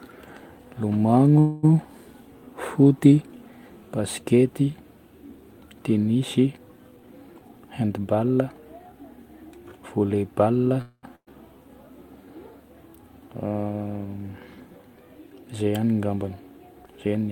Lomagno, foty, baskety, tennis, handball, volley ball zay ihany ngambany. Zay ihany no